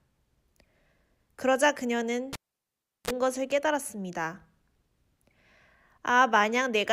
그러자 그녀는 잃은 것을 깨달았습니다. 아, 만약 내가